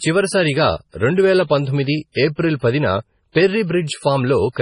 చివరిసారిగా రెండువేల పంతొమ్మిది ఏప్రిల్ పదిన పెర్రీ బ్రిడ్జ్ ఫార్మ్లో